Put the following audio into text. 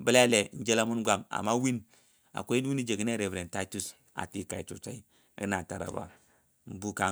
amma, n jelamun gwam amma win nuni ja jegən ne gə reveren Titus a tikai sho shai gə na Taraba n bukang.